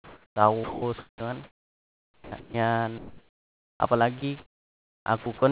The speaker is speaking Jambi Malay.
saos gitu kan enak nian apo lagi aku kan